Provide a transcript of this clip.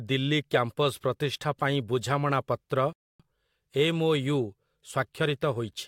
Delhi campus ପ୍ରତିଷ୍ଠା ପାଇଁ ବୁଝାମଣା ପତ୍ର, ଏମ୍‌.ଓ.ୟୁ., ସ୍ୱାକ୍ଷରିତ ହୋଇଛି